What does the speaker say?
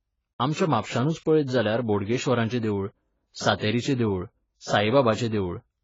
आमच्या म्हापशानूच पळयत जाल्यार बोडगेश्वराचें देवूळ, सांतेरीचें देवूळ, साईबाबाचें देवूळ,